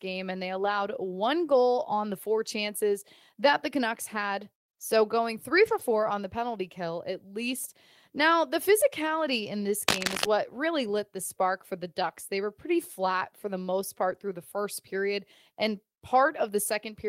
game, and they allowed one goal on the four chances that the Canucks had. So going 3 for 4 on the penalty kill, at least. Now, the physicality in this game is what really lit the spark for the Ducks. They were pretty flat for the most part through the first period and part of the second